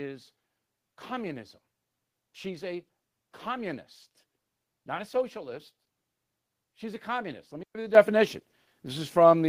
is communism. She's a communist, not a socialist. She's a communist. Let me give you the definition. This is from the